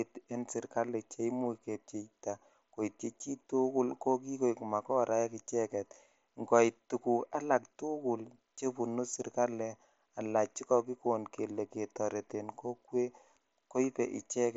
chebunu serikali che imuch kebcheitaa koityi chitugukul ko kikoik magoraek icheget ingoit tugul alak tuguk che unu setikali ala chekakikon kele ketoreten kokwet koibe icheget